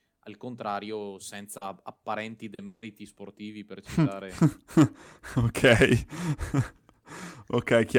al contrario senza apparenti demeriti sportivi per citare. ok, ok,